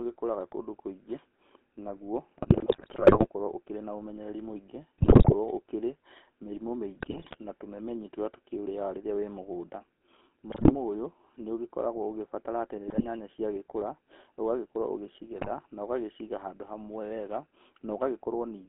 ũgĩkũraga kũndũ kũingĩ, naguo nĩ ũgĩbataraga gũkorwo ũkĩrĩ na ũmenyereri mũingĩ, nĩgũkorwo ũkĩrĩ mĩrimũ mĩingĩ na tũmemenyi tũrĩa tũkĩũrĩyaga rĩrĩa wĩ mũgũnda. Mũrimũ ũyũ nĩ ũgĩkoragwo ũgĩbatara atĩ rĩrĩa nyanya cia gĩkũra ũgagĩkorwo ũgĩcigetha na ũgagĩciga handũ hamwe wega, na ũgagĩkirwo ningĩ